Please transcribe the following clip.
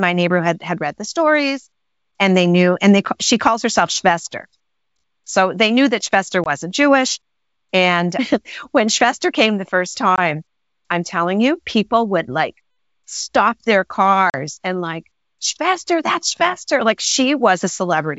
my neighborhood had read the stories and they knew, and they, she calls herself Schwester. So they knew that Schwester wasn't Jewish. And when Schwester came the first time, I'm telling you, people would like stop their cars and like Schwester! that's Schwester! Like she was a celebrity